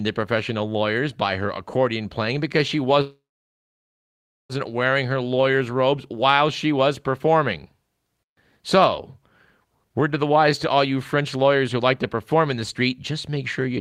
the professional lawyers by her accordion playing because she wasn't wearing her lawyer's robes while she was performing. So, word to the wise to all you French lawyers who like to perform in the street, just make sure you